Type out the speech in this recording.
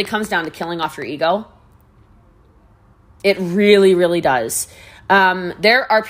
comes down to killing off your ego. It really, really does. Um, there are